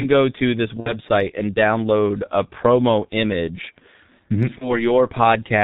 can go to this website and download a promo image mm-hmm. for your podcast